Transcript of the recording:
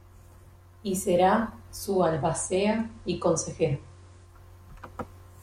Y será su albacea y consejero.